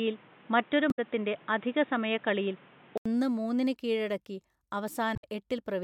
മറ്റൊരു മൽസരത്തിൻറെ അധികസമയക്കളിയിൽ ഒന്ന് മൂന്നിനു കീഴടക്കി അവസാന എട്ടിൽ